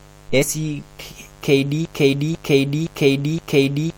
ACKD